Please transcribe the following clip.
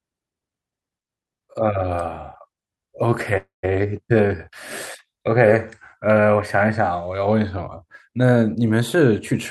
呃，OK，对，OK，呃，我想一想啊，我要问什么？那你们是去吃了什么？